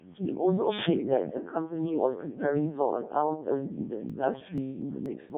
he also said that the company was preparing for a downturn in the industry in the next four